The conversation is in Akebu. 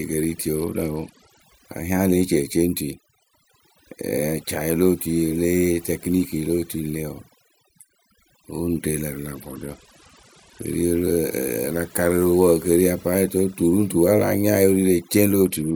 e ke ri tie o pɨrǝŋ o a la hiaŋ e lée ci eceŋtuyǝ. acayǝ lo otuyǝ e le yee tɛkiniki lo otui le wǝǝ wɨŋ re lǝ rɨ lä rɨ la vɔrʊrǝ. Wɨ ke ri la karɨ rǝ wɨ ke ri aparɛ tǝ tu ri ŋ tu wǝ́ a láa nya yee wɨ ri rɩ eceŋ lo otuyǝ wɨ